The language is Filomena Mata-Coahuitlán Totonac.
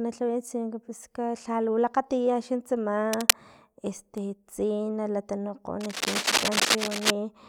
nalhawayan sino que pues lhalu lakgatiya xa tsama este tsiy na latanukgo nak kinchikan chiwani